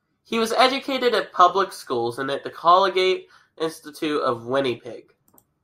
He was educated at public schools, and at the Collegiate Institute of Winnipeg.